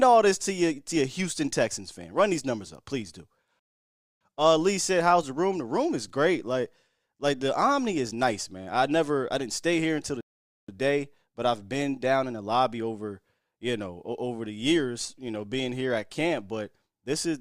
all this to your to your Houston Texans fan. Run these numbers up, please do. Uh, Lee said, "How's the room? The room is great. Like, like the Omni is nice, man. I never, I didn't stay here until today, but I've been down in the lobby over, you know, over the years, you know, being here at camp. But this is,